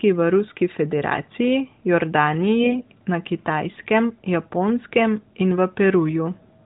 v Ruski federaciji, Jordaniji, na Kitajskem, Japonskem in v Peruju.